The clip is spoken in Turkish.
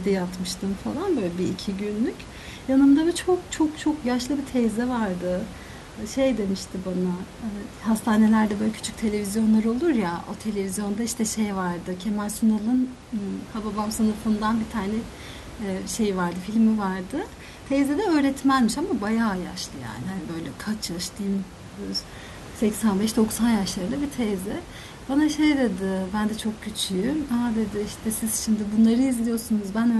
yatmıştım falan böyle bir iki günlük. Yanımda bir çok çok çok yaşlı bir teyze vardı. Şey demişti bana e, hastanelerde böyle küçük televizyonlar olur ya o televizyonda işte şey vardı Kemal Sunal'ın hmm, Hababam sınıfından bir tane e, şey vardı, filmi vardı. Teyze de öğretmenmiş ama bayağı yaşlı yani. Hani böyle kaç yaş diyeyim, böyle 85-90 yaşlarında bir teyze. Bana şey dedi, ben de çok küçüğüm. Aa dedi işte siz şimdi bunları izliyorsunuz, ben